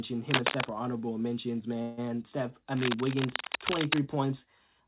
mention. Him and Steph are honorable mentions, man. Steph, I mean Wiggins, 23 points,